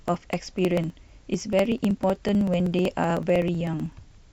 of experience is very important when they are very young